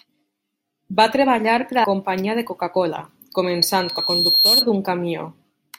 Va treballar per a la companyia de Coca-Cola, començant a conductor d'un camió.